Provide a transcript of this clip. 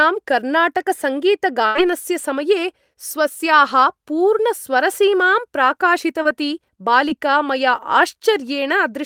कर्नाटकसङ्गीतगायनस्य समये स्वस्याः पूर्णस्वरसीमां प्राकाशितवती बालिका मया आश्चर्येण अदृश्यत।